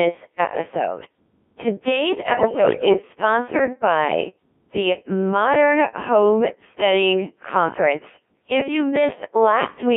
this episode. Today's episode is sponsored by the Modern Homesteading Conference. If you missed last